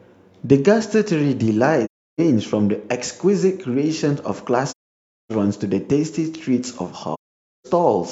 the gustatory delights range from the exquisite creation of classy restaurants to the tasty treats of hawker stalls